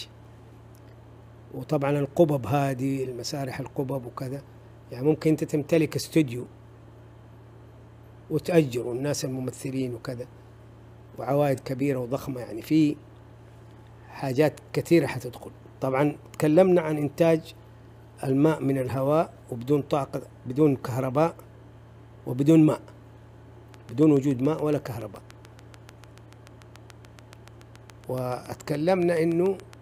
وطبعا القبب هذه المسارح القبب وكذا يعني ممكن انت تمتلك استوديو وتأجر الناس الممثلين وكذا وعوائد كبيرة وضخمة يعني في حاجات كثيرة حتدخل طبعا تكلمنا عن إنتاج الماء من الهواء وبدون طاقة بدون كهرباء وبدون ماء بدون وجود ماء ولا كهرباء واتكلمنا انه